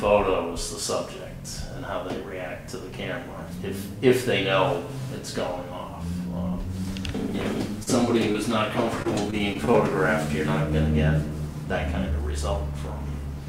photo is the subject and how they react to the camera, if, if they know it's going off. Um, you know, somebody who's not comfortable being photographed, you're not going to get that kind of result from.